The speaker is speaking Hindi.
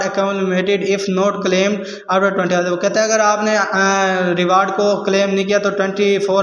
accounted if not claim after twenty hours कहते हैं अगर आपने रिवार्ड को क्लेम नहीं किया तो ट्वेंटी फोर